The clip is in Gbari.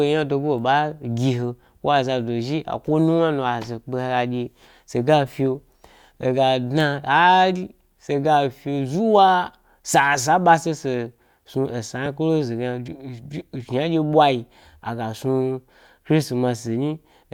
yi ynade wo ɓa gi he, ko aza do zhi a ko nuwna nu a ze kpe he, hega sega fyo, hega dna âri, sega fyo zu-wa sasa ɓase, se snu esa yna closing ge yna shna dye ɓwayi aga snu kristimasi nyi